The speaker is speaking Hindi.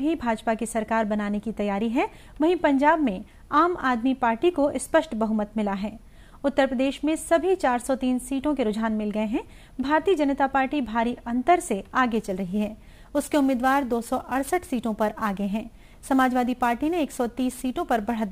भी भाजपा की सरकार बनाने की तैयारी है वहीं पंजाब में आम आदमी पार्टी को स्पष्ट बहुमत मिला है उत्तर प्रदेश में सभी 403 सीटों के रुझान मिल गए हैं भारतीय जनता पार्टी भारी अंतर से आगे चल रही है उसके उम्मीदवार दो सीटों पर आगे हैं समाजवादी पार्टी ने 130 सीटों पर बढ़त